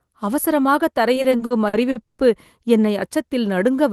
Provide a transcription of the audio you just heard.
அவசரமாக தரையிறங்கும் அறிவிப்பு என்னை அச்சத்தில் நடுங்க